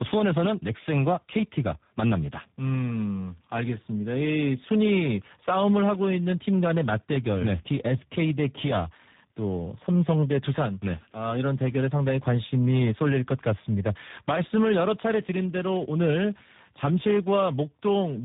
수원에서는 넥센과 KT가 선수가 만납니다. 음, 알겠습니다. 이 순위 싸움을 하고 있는 팀 간의 맞대결, 네. 특히 SK 대 기아. 또 삼성 대 두산 네. 아, 이런 대결에 상당히 관심이 쏠릴 것 같습니다. 말씀을 여러 차례 드린 대로 오늘 잠실과 목동